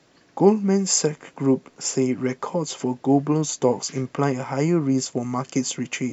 Goldman Sachs Group says records for global stocks imply a higher risk for a market retreat